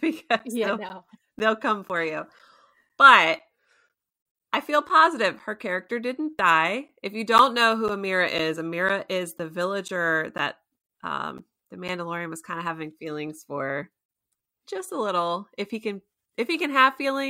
because yeah, they'll, no. they'll come for you. But I feel positive. Her character didn't die. If you don't know who Amira is, Amira is the villager that um, the Mandalorian was kind of having feelings for, just a little. If he can, if he can have feelings,